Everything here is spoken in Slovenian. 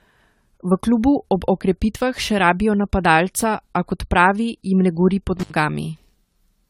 V klubu ob okrepitvah še rabijo napadalca, a kot pravi jim ne gori pod nogami.